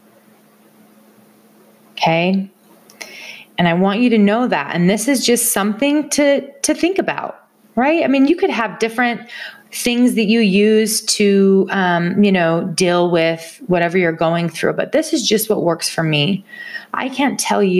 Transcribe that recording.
Okay. And I want you to know that. And this is just something to, to think about, right? I mean, you could have different things that you use to, um, you know, deal with whatever you're going through, but this is just what works for me. I can't tell